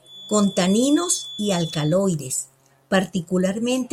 Con taninos y alcaloides, particularmente